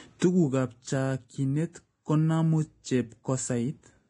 Tukuukaab chakyinet konaamu chebkoosayit